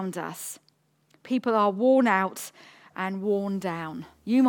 us. People are worn out and worn down. You